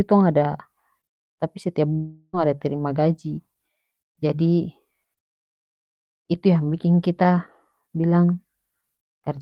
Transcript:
itu tong ada-tapi setiap tong ada terima gaji jadi itu yang biking kita bilang